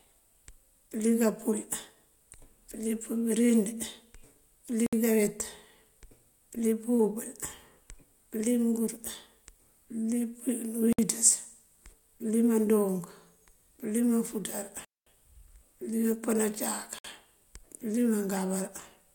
pёlí kapύul, pёlí pibёrid, pёlí kaweet, pёlí pёwёbёl, pёlí mёngur, pёlí bёwiţёs, pёlí mandúunk, pёlí manfuţar, pёlí pёpёn ucáak, pёlí mangámbar,